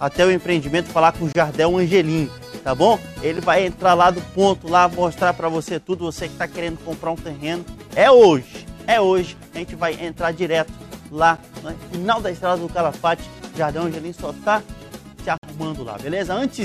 até o empreendimento falar com o Jardel Angelim, tá bom? Ele vai entrar lá do ponto lá, mostrar para você tudo, você que tá querendo comprar um terreno. É hoje, é hoje. A gente vai entrar direto lá no né? final da estrada do Calafate. Jardel Angelim só tá se arrumando lá, beleza? Antes